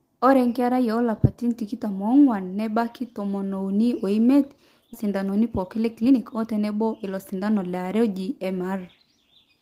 orlae nkera oolapaitin tikitam oong'wan nebaiki tomoniuni oimiet sindanoni pooki leclinic otenebo ilo sindano liare oji MR